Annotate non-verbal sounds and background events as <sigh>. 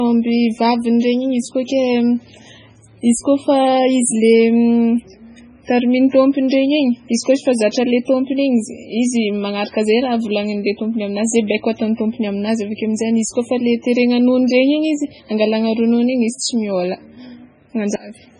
ômby vavy ndrenyizy koa ke izy koa fa izy le <hesitation> tarimin'ny tômpony ndregny igny izy kôfa zatra anle tômpony igny izy magnaraka ze raha volaninle tompony aminazy, ze baiko ataon'ny tompony aminazy, avekeo aminjegny izy kôfa le terana nono ndregny igny izy angalana ronono iny izy tsy mihôla anj-.